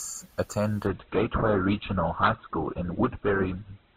attended Gateway Regional High School in Woodbury